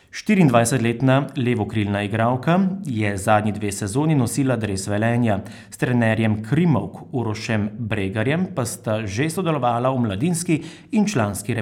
Štiriindvajsetletna levokrilna igralka je zadnji dve sezoni nosila dres Velenja, s trenerjem krimovk Urošem Bregarjem pa sta že sodelovala v mladinski in članski